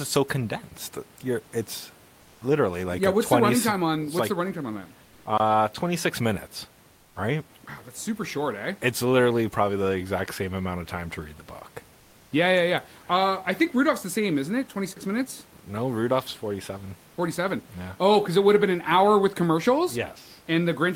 it's so condensed. You're it's literally like yeah. What's 20, the running time on? What's like, the running time on that? Uh, twenty six minutes. Right. Wow, that's super short, eh? It's literally probably the exact same amount of time to read the book. Yeah, yeah, yeah. Uh, I think Rudolph's the same, isn't it? 26 minutes? No, Rudolph's 47. 47? Yeah. Oh, because it would have been an hour with commercials? Yes. And The Grinch